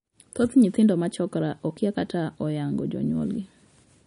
Thoth nyithindo ma 'chokra' okia kata ok oyango jonyuolgi.